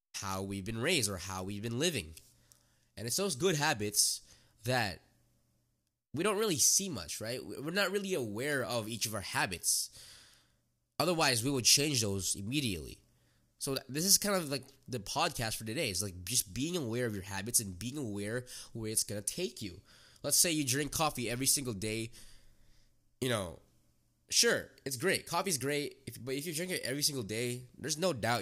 how we've been raised or how we've been living. And it's those good habits that we don't really see much, right? We're not really aware of each of our habits. Otherwise, we would change those immediately. So this is kind of like the podcast for today. It's like just being aware of your habits and being aware where it's gonna take you. Let's say you drink coffee every single day. You know, sure, it's great. Coffee's great, if, but if you drink it every single day, there's no doubt